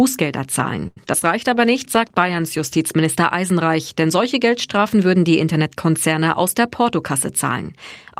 Bußgelder zahlen. Das reicht aber nicht, sagt Bayerns Justizminister Eisenreich, denn solche Geldstrafen würden die Internetkonzerne aus der Portokasse zahlen.